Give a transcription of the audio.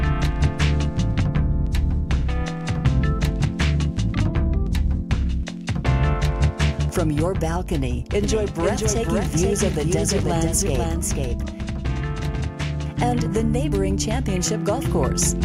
From your balcony, enjoy breathtaking views of the desert landscape and the neighboring championship golf course.